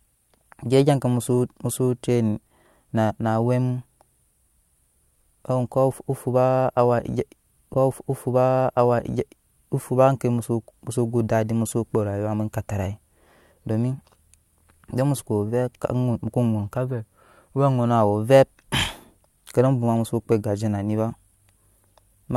gyɛp egya ke mu su musu cee ne nana awe mu kɔkɔ ku fubaa awa egya ku fubaa ke mu zo go odadi mu so okoo va yuwa mu ekatarai domin ede mu su kuwoo evep ka. nun muso ko ŋun ka vɛɛ owɛ ŋono we ovep kede mu bwoma musu kpaa egaje nani ba amma